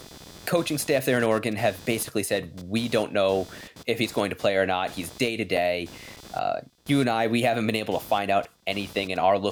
coaching staff there in Oregon have basically said, we don't know if he's going to play or not. He's day to day. Uh, you and I, we haven't been able to find out anything and are